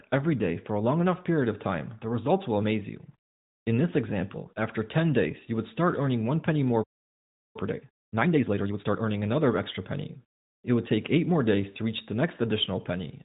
every day for a long enough period of time, the results will amaze you. In this example, after 10 days, you would start earning one penny more per day. Nine days later, you would start earning another extra penny. It would take eight more days to reach the next additional penny,